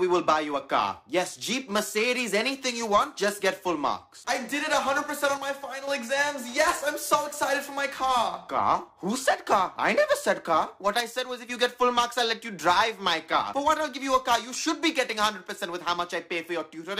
we will buy you a car. Yes, Jeep, Mercedes, anything you want, just get full marks. I did it 100% on my final exams. Yes, I'm so excited for my car. Car? Who said car? I never said car. What I said was if you get full marks, I'll let you drive my car. For what I'll give you a car, you should be getting 100% with how much I pay for your tutoring.